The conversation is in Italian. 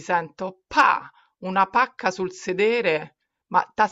sento pa, una pacca sul sedere. Ma